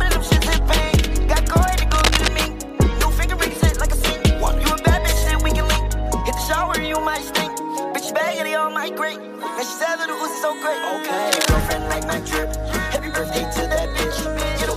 All my great, And she said that it was so great. Okay, your girlfriend like my drip. Happy birthday to that bitch. Get